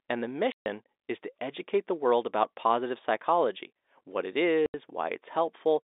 and the mission is to educate the world about positive psychology, what it is, why it's helpful,